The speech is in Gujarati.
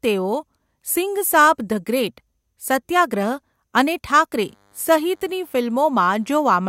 તેઓ 'સિંઘ સાબ ધ ગ્રેટ', 'સત્યાગ્રહ' અને 'ઠાકરે' સહિતની ફિલ્મોમાં જોવા